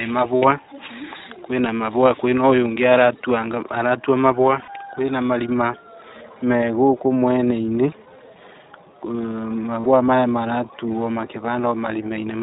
maua, kwĩna maũa, kwĩna ũngĩ aratua maũa, kwĩna marima megũkũ mwenainĩ ,maũa maya maratuo makĩbandagwa marimainĩ